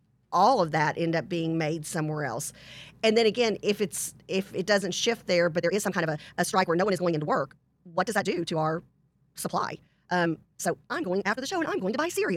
all of that end up being made somewhere else? and then again if it's if it doesn't shift there but there is some kind of a, a strike where no one is going into work what does that do to our supply um, so I'm going after the show and I'm going to buy cereal.